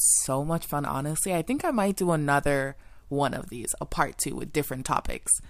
so much fun, honestly. I think I might do another one of these, a part two with different topics.